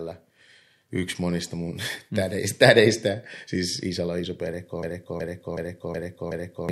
Yksi monista mun mm. tädeistä, tädeistä siis isällä on iso perhe, kolmas kuitenkin